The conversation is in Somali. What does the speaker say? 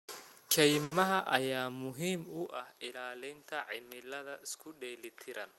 Kaymaha ayaa muhiim u ah ilaalinta cimilada isku dheeli tiran.